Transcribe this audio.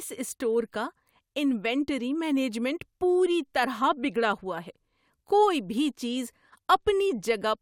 اس store کا inventory management پوری طرح بگڑا ہوا ہے۔ کوئی بھی چیز اپنی جگہ